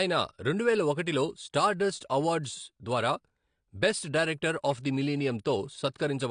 ఆయన రెండువేల ఒకటిలో స్టార్డస్ట్ అవార్డ్స్ ద్వారా 'బెస్ట్ డైరెక్టర్ ఆఫ్ ద మిలీనియం'తో సత్కరించబడ్డారు.